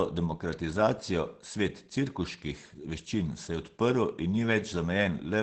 demokratizacijo, svet cirkuških veščin se je odprl in ni več zamejen le